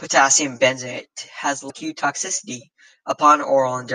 Potassium benzoate has acute toxicity upon oral and